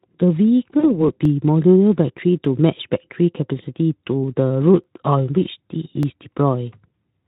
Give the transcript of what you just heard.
the vehicle be modular battery to match battery capacity to the route on which it is deployed